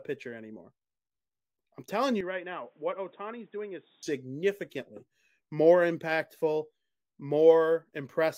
pitcher anymore. I'm telling you right now, what Otani's doing is significantly more impactful, more